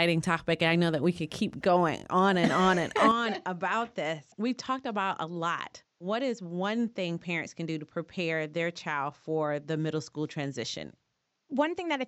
topic. And I know that we could keep going on and on and on about this. We've talked about a lot. What is one thing parents can do to prepare their child for the middle school transition? One thing that I